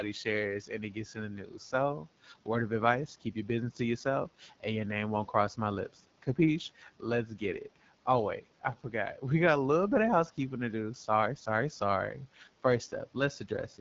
shares and it gets in the news. So, word of advice keep your business to yourself and your name won't cross my lips. Capiche? Let's get it. Oh, wait, I forgot. We got a little bit of housekeeping to do. Sorry, sorry, sorry. First up, let's address